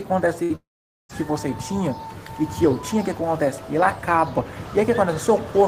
acontece que você tinha, e que eu tinha, que acontece? Ele acaba. E aí que acontece? O seu corpo